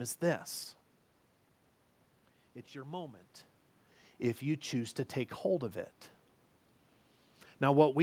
as this. It's your moment if you choose to take hold of it. Now, what